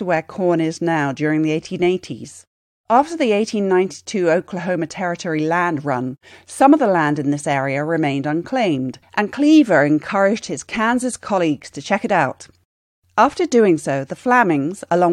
to where corn is now during the 1880s. After the 1892 Oklahoma Territory land run, some of the land in this area remained unclaimed, and Cleaver encouraged his Kansas colleagues to check it out. After doing so, the Flamings, along